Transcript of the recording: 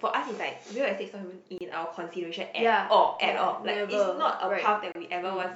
for us is like real estate is not even in our consideration at all at all like is not a path that we ever want to